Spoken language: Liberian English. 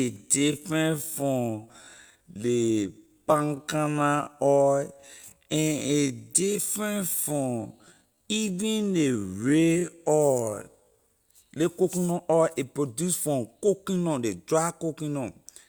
different from ley palm kernel oil and a different from even ley ray oil ley coconut oil a produce from coconut ley dry coconut